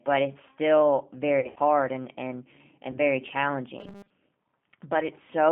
but it's still very hard and and and very challenging but it's so